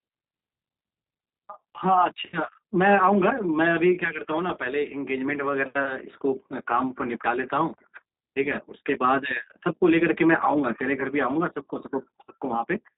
हाँ अच्छा मैं आऊंगा मैं अभी क्या करता हूँ ना पहले एंगेजमेंट वगैरह इसको काम को निपटा लेता हूँ ठीक है उसके बाद सबको लेकर के मैं आऊंगा तेरे घर भी आऊंगा सबको सबको सबको वहाँ पे